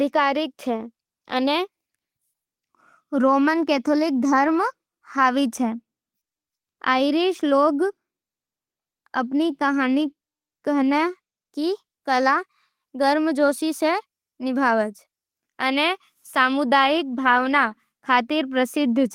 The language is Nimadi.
आधिकारिक होवे, अने रोमन कैथोलिक धर्म हावी छे। आयरिश लोग अपन कहानी कहने री कला, गर्मजोशी अने सामुदायिक भावना खातर प्रसिद्ध